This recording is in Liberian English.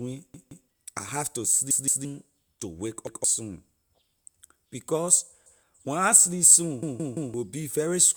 doing I have to sleep soon to wake up soon because when I sleep soon a will be very